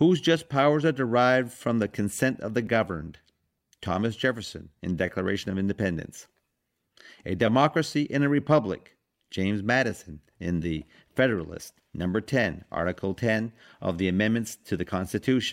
whose just powers are derived from the consent of the governed. Thomas Jefferson in Declaration of Independence. A Democracy in a Republic, James Madison in the Federalist, number 10, Article 10 of the Amendments to the Constitution.